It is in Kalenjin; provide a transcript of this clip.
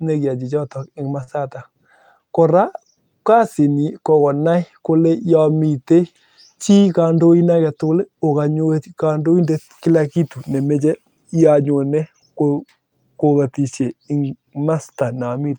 kokonai kolee ngomii chii kandoin kanyor kila kitu yanyonee